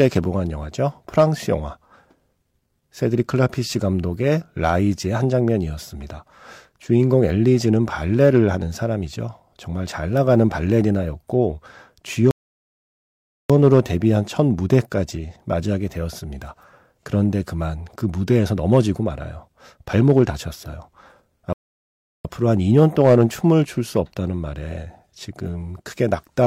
개봉한 영화죠. 프랑스 영화. 세드리 클라피시 감독의 라이즈의 한 장면이었습니다. 주인공 엘리즈는 발레를 하는 사람이죠. 정말 잘 나가는 발레리나였고 주연으로 데뷔한 첫 무대까지 맞이하게 되었습니다. 그런데 그만 그 무대에서 넘어지고 말아요. 발목을 다쳤어요. 앞으로 한 2년 동안은 춤을 출 수 없다는 말에 지금 크게 낙담한